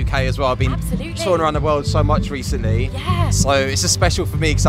UK as well. I've been Absolutely. touring around the world so much recently. Yeah. So it's a special for me because